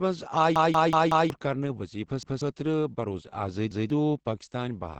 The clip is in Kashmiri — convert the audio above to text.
َمٕنٛز، آے یمہٕ مَنظوٗر کرنہٕ وٕظیٖفس خٲطرٕ بروز آزٲدی دۄہ پٲکِستان باہ